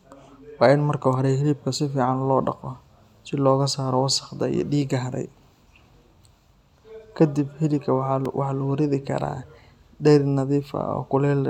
waa in marka hore hilibka si fiican loo dhaqo si looga saaro wasakhda iyo dhiigga haray. Kadib, hilibka waxaa lagu ridi karaa dheri nadiif ah oo kuleyl